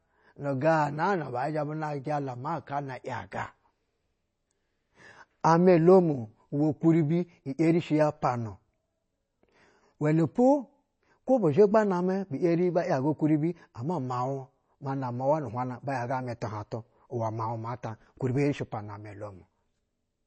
nu ga na bajala ma kana yaga. Amɛ domu nu kuribi yerishi ya pana, uwɛnɛpo, kwa buzhigba namɛ bi ‘yeri ba yaga kuribi ama mau butɛ eri ta ba nama wa, ba ‘yaga amɛ tuhaɧtu uwɛ miauh mata ukuribi erishi pana amɛ olomu.